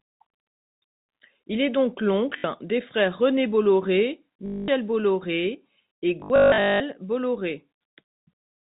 Il est donc l'oncle des frères René Bolloré, Michel Bolloré et Gwenn-Aël Bolloré.